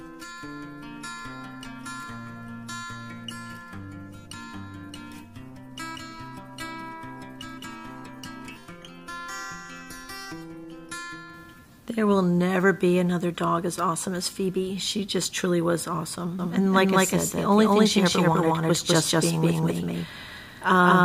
There will never be another dog as awesome as Phoebe. She just truly was awesome. And like I said, the only thing she ever wanted was just being with me. Uh,